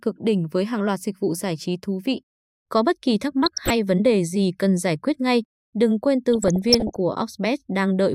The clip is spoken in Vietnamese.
cực đỉnh với hàng loạt dịch vụ giải trí thú vị. Có bất kỳ thắc mắc hay vấn đề gì cần giải quyết ngay, đừng quên tư vấn viên của Oxbet đang đợi